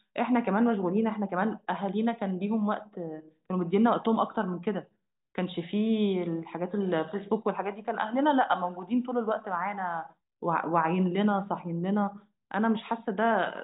احنا كمان مشغولين احنا كمان اهالينا كان ليهم وقت كانوا مدينا وقتهم اكتر من كده كانش فيه الحاجات الفيسبوك والحاجات دي كان اهلنا لا موجودين طول الوقت معانا وع- واعيين لنا صاحيين لنا انا مش حاسه ده